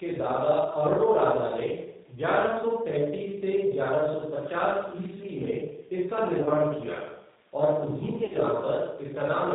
के दादा अर्णोराजा ने ग्यारह सौ पैंतीस से ग्यारह सौ पचास ईस्वी में इसका निर्माण किया और उन्हीं के नाम पर इसका नाम